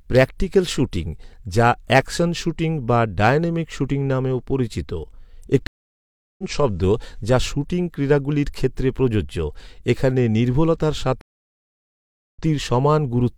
Practical shooting, যা action shooting বা dynamic shooting নামেও পরিচিত, একটি শব্দ, যা শ্যুটিং ক্রীড়াগুলির ক্ষেত্রে প্রযোজ্য। এখানে নির্ভুলতার সাথে গতির সমান গুরুত্ব